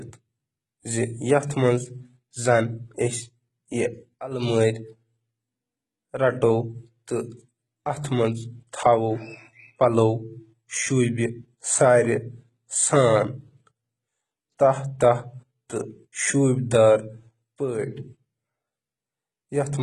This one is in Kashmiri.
چیز ہٹاوتھ کٔرتھ کٔرِو ڈیکلٹرنگ شروع، پتہٕ پلو ٹائپ (شرٹس، پینٹ، ڈریس) کہ لحاظ سۭتۍ درجہٕ بندی کٔرتھ، میچنگ ہینگرن ہنٛد استعمال کٔرتھ، بوٹن تہٕ ہینڈ بیگن خاطرٕ شیلف یا لۄکٹۍ کیوب انسٹال کٔرتھ عمودی جاۓ استعمال کٔرتھ، تہٕ بیلٹ، سکارف تہٕ زیورات خاطرٕ ہک شٲمل۔